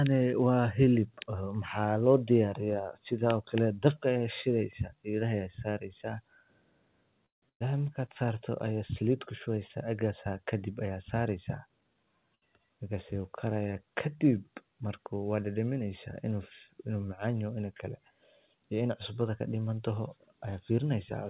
waa hilib waxaa loo diyaariya dabka ayaa shideysa kadib eela ayaa saareysa salid ayaa ku dareysa